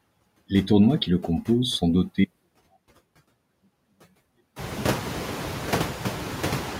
Les tournois qui le composent sont dotés